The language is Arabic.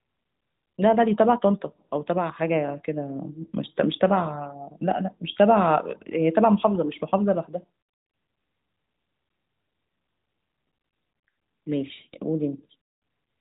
لا لا دي تبع طنطا او تبع حاجة كده مش ت- مش تبع لا لا مش تبع هي تبع محافظة مش محافظة لوحدها ماشي قولي انت